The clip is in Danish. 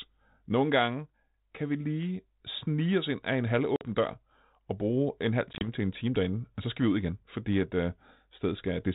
Nogle gange kan vi lige snige os ind af en halvåben dør og bruge en halv time til en time derinde, og så skal vi ud igen, fordi at øh, stedet skal